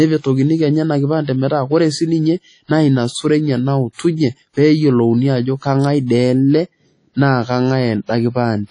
nepetokini kenya ena kipande metaa ore sininye naa ina sura enye nautunye peyiolouni ajo kangae dii ele naa kangae enda kipande